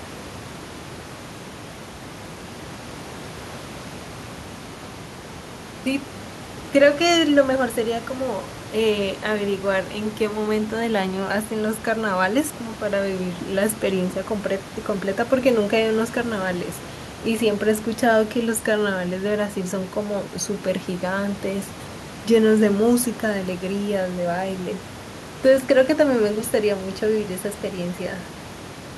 Sí, Creo que lo mejor sería como eh, averiguar en qué momento del año hacen los carnavales, como para vivir la experiencia compre- completa, porque nunca he ido a unos carnavales. Y siempre he escuchado que los carnavales de Brasil son como súper gigantes, llenos de música, de alegrías, de baile. Entonces creo que también me gustaría mucho vivir esa experiencia.